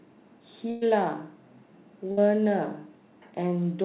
Hilah Werner and